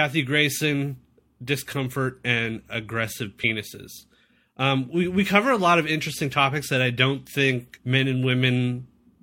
Kathy Grayson, discomfort, and aggressive penises. Um, we, we cover a lot of interesting topics that I don't think men and women